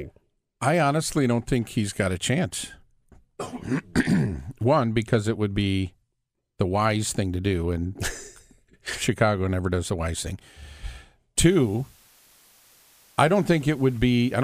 I honestly don't think he's got a chance. One, because it would be the wise thing to do, and Chicago never does the wise thing. Two, I don't think it would be. I